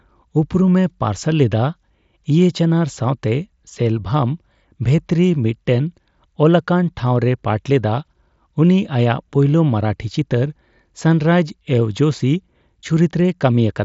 ᱩᱯᱨᱩᱢ ᱮ ᱯᱟᱨᱥᱟᱞ ᱞᱮᱫᱟ ᱤᱭᱟᱪᱟᱱᱟᱨ ᱥᱟᱣᱛᱮ ᱥᱮᱞᱵᱷᱟᱢ/ᱵᱷᱮᱛᱨᱤ ᱢᱤᱫᱴᱮᱱ ᱚᱞᱟᱠᱟᱱ ᱴᱷᱟᱣ ᱨᱮᱭ ᱯᱟᱴ ᱞᱮᱫᱟ, ᱩᱱᱤ ᱟᱭᱟᱜ ᱯᱳᱭᱞᱳ ᱢᱟᱨᱟᱴᱷᱤ ᱪᱤᱛᱟᱹᱨ ᱥᱟᱱᱨᱟᱭᱤᱡᱼᱮᱣ ᱡᱳᱥᱤ ᱪᱩᱨᱤᱛ ᱨᱮᱭ ᱠᱟᱹᱢᱤ